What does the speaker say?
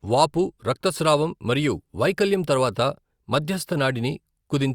వాపు, రక్తస్రావం మరియు వైకల్యం తర్వాత మధ్యస్థ నాడిని కుదించండి.